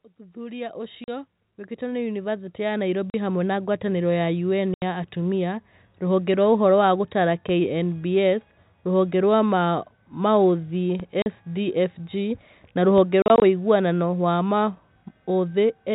Ũthuthuria ũcio, wĩkĩtwo nĩ Yunivasĩtĩ ya Nairobi hamwe na ngwatanĩro ya ũN ya atumia,r ũhonge rwa ũhoro wa g ũtara KNBS, r ũhonge rwa ma ũ ũthĩ SDfG, na r ũhonge rwa wuigananu wa ma ũ ũthĩ